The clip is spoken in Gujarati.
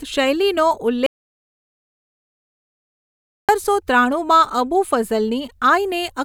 શૈલીનો ઉલ્લેખ પંદરસો ત્રાણુમાં અબુ ફઝલની આઈન એ